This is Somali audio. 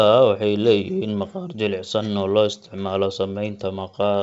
waxay leeyihiin maqaar jilicsan oo loo isticmaalo samaynta maqaar.